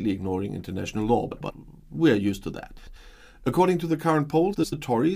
ignoring international law, but we are used to that. According to the current polls, the Tories,